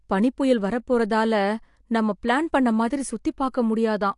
பனிப்புயல் வரப்போறதால நம்ம ப்ளான் பண்ண மாதிரி சுத்திப் பாக்க முடியாதாம்.